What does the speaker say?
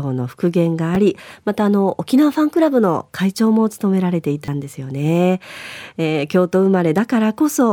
の復元がありまたあの沖縄ファンクラブの会長も務められていたんですよね、えー、京都生まれだからこそ